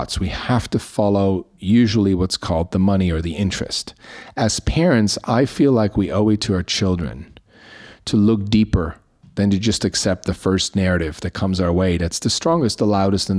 We have to follow usually what's called the money or the interest. As parents, I feel like we owe it to our children to look deeper than to just accept the first narrative that comes our way that's the strongest, the loudest, and